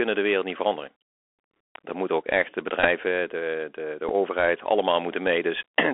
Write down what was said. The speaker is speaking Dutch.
kunnen de wereld niet veranderen. Dat moeten ook echt de bedrijven, de, de, de overheid, allemaal moeten mee. Dus